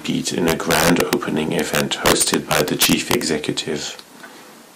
compete in a grand opening event hosted by the chief executive